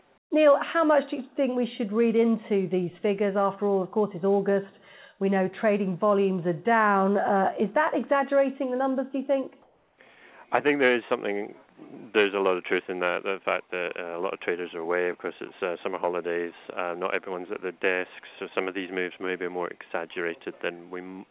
Neil, how much do you think we should read into these figures? After all, of course, it's August. We know trading volumes are down. Uh, is that exaggerating the numbers, do you think? I think there is something, there's a lot of truth in that. The fact that uh, a lot of traders are away, of course, it's uh, summer holidays, uh, not everyone's at their desks, so some of these moves may be more exaggerated than we m-